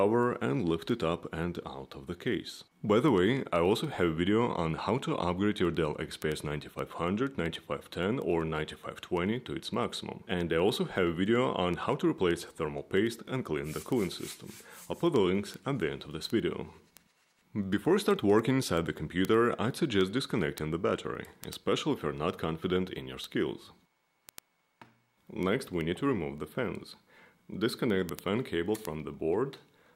cover and lift it up and out of the case. By the way, I also have a video on how to upgrade your Dell XPS 9500, 9510 or 9520 to its maximum. And I also have a video on how to replace thermal paste and clean the cooling system. I'll put the links at the end of this video. Before you start working inside the computer, I'd suggest disconnecting the battery, especially if you're not confident in your skills. Next, we need to remove the fans. Disconnect the fan cable from the board,